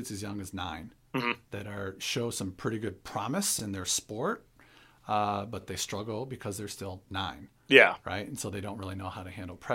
as young as 9 mm-hmm. that are show some pretty good promise in their sport, uh, but they struggle because they're still nine. Yeah. Right. And so they don't really know how to handle